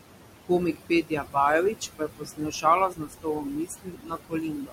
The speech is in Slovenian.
Komik Pedja Bajović pa je posnel šalo z naslovom Mislim na Kolindo.